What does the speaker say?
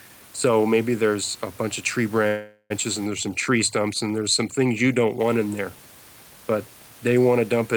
So maybe there's a bunch of tree branches and there's some tree stumps and there's some things you don't want in there. But they want to dump